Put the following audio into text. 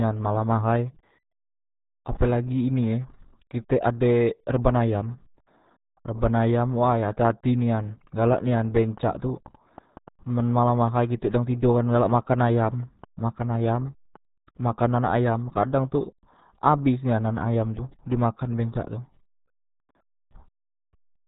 nian malam ahay apelagi ini e kitek ade reban ayam reban ayam way ati ati nian galak nian bencak tu men malam ahay kitek dang tedo kan galak makan ayam makan anak ayam kadang tu abes nian anak ayam tu dimakan bencak tu